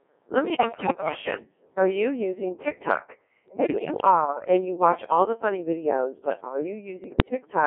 Let me ask you a question. Are you using TikTok? Maybe you are and you watch all the funny videos, but are you using TikTok